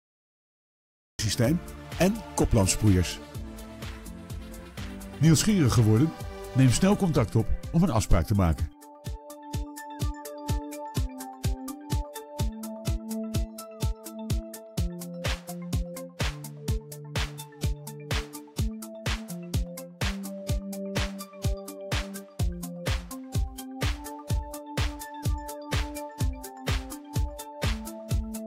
bandenspanningscontrolesysteem en koplampsproeiers. Nieuwsgierig geworden? Neem snel contact op om een afspraak te maken.